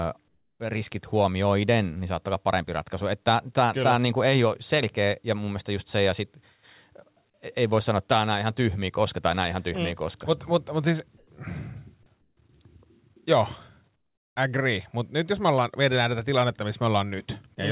riskit huomioiden, niin saattaa olla parempi ratkaisu. Että tämä niin kuin ei ole selkeä ja mun mielestä just se ja sitten ei voi sanoa, että tämä on näin ihan tyhmiä koska tai näin ihan tyhmiä mm. koska. Mutta mut, mut siis, joo, agree, mutta nyt jos me ollaan, vedetään tätä tilannetta, missä me ollaan nyt, ja mm